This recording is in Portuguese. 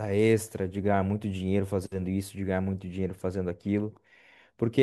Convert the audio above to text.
extra, de ganhar muito dinheiro fazendo isso, de ganhar muito dinheiro fazendo aquilo. Porque